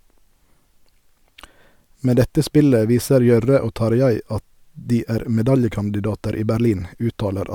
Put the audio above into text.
Med dette spillet viser Jørre og Tarjei at de er medaljekandidater i Berlin , uttaler